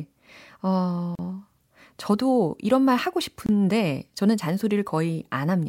어, 저도 이런 말 하고 싶은데 저는 잔소리를 거의 안